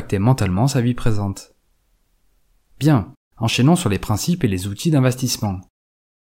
mentalement sa vie présente. Bien, enchaînons sur les principes et les outils d'investissement.